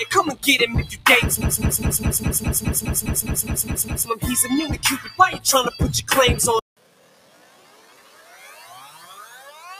come and get him if you games him. He's immune to Cupid, why you trying to put your claims on